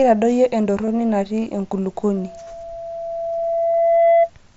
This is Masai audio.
Keitadoyio entoroni natii enkulukuoni.